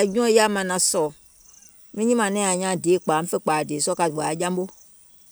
jɔùŋ yaȧim màŋ naŋ sɔ̀ɔ̀, miŋ nyimȧȧŋ deèkpȧa fè kpȧȧ dèè sɔɔ̀ ka gɔ̀ȧȧ jamo,